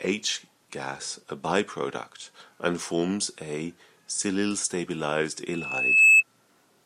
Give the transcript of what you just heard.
H gas a by product, and forms a silyl-stabilised ylide.